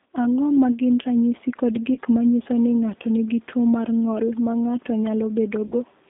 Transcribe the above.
Ang’o ma gin ranyisi kod gik ma nyiso ni ng’ato nigi tuwo mar ng’ol ma ng’ato nyalo bedogo?